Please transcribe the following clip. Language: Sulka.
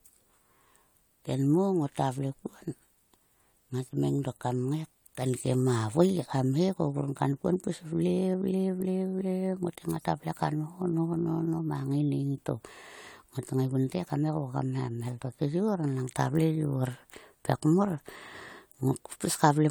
tenmo ngota vle kuon. ngata meng dok kam ngai kaenkim a vui ka mhe. Ko grung kankuon pis vle. vle. vle mote. Ngate ka nho. nho. nho ma ngaing to ngot ngaigunte kam nggai gunte kam ngai kvokom a mhel to tyor nang ta vle yor pek mor. Kpis vle.